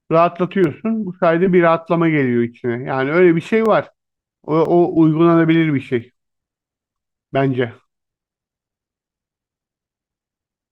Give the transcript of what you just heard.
rahatlatıyorsun. Bu sayede bir rahatlama geliyor içine. Yani öyle bir şey var. O, o uygulanabilir bir şey bence.